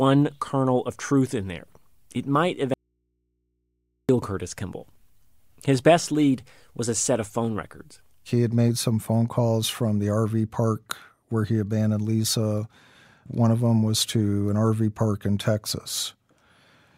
one kernel of truth in there, it might eventually real Curtis Kimball. His best lead was a set of phone records. He had made some phone calls from the RV park where he abandoned Lisa. One of them was to an RV park in Texas.